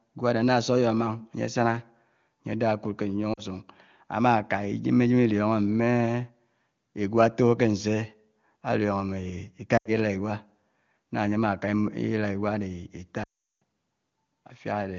iwá ádé áná ásòi ámá ò ányé ásáña, ányè ádákud kè nyiong usung ámákaa iyèmè yèm iliòngò mè iwà átò ké nsè? Áliòngò mè iká ikidàd iwá, ná ányè ámákàa ké idàd iwá ádè itá áfiá ádé